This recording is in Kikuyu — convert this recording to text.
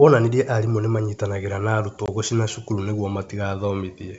Wonanirie arimũ nĩ manyitanagĩra na arutwo gũcina cukuru nĩguo matigathomithie.